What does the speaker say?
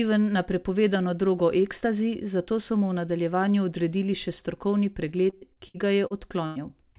na prepovedano drogo ekstazi, zato so mu v nadaljevanju odredil še strokovni pregled, ki ga je odklonil.